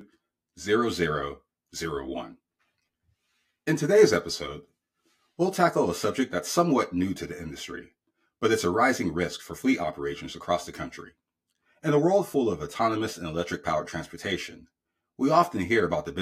0001. In today's episode, we'll tackle a subject that's somewhat new to the industry, but it's a rising risk for fleet operations across the country. In a world full of autonomous and electric powered transportation, we often hear about the